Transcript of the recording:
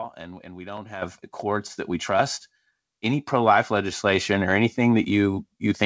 and, and we don't have courts that we trust, any pro life legislation or anything that you you